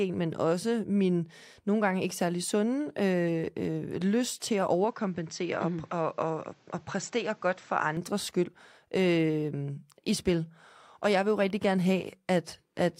men også min nogle gange ikke særlig sunde øh, øh, lyst til at overkompensere mm. og, og, og, og præstere godt for andres skyld øh, i spil. Og jeg vil jo rigtig gerne have, at, at